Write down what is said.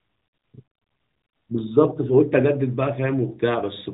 بالظبط فقلت اجدد بقى فاهم وبتاع بس سبحان